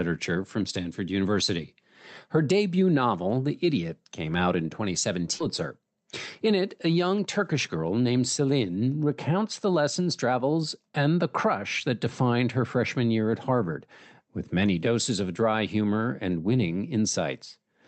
literature from Stanford University. Her debut novel, The Idiot, came out in 2017 Pulitzer. In it, a young Turkish girl named Selin recounts the lessons, travels, and the crush that defined her freshman year at Harvard, with many doses of dry humor and winning insights.